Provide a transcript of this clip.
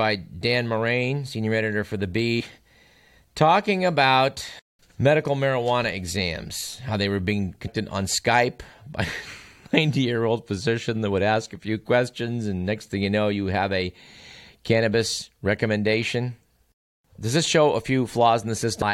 by Dan Morain, senior editor for The Bee, talking about medical marijuana exams, how they were being conducted on Skype by 90 year old physician that would ask a few questions, and next thing you know, you have a cannabis recommendation. Does this show a few flaws in the system? I,